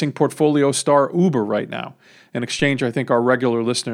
portfolio star Uber right now, an exchange I think our regular listeners